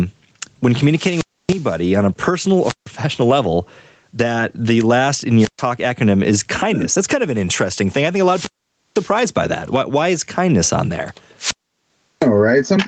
when on a personal professional level, that the last in talk acronym is kindness. That's kind of an interesting thing. I think surprised by that. Why, why is kindness on there? right? Some